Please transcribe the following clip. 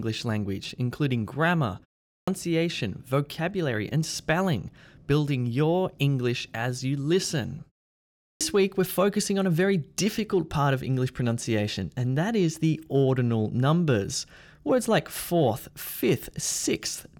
English language, including grammar, pronunciation, vocabulary, and spelling, building your English as you listen. This week, we're focusing on a very difficult part of English pronunciation, and that is the ordinal numbers. Words like fourth, fifth, sixth,